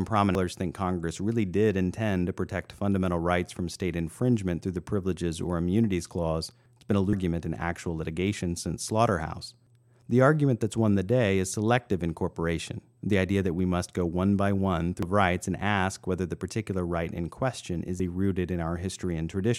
prominent scholars think Congress really did intend to protect fundamental rights from state infringement through the Privileges or Immunities Clause, been a losing argument in actual litigation since Slaughterhouse. The argument that's won the day is selective incorporation, the idea that we must go one by one through of Rights and ask whether the particular right in question is rooted in our history and traditions,